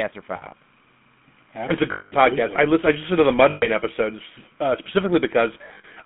are found. Absolutely. It's a podcast. I listen. I just listened to the Mudvayne episode uh, specifically because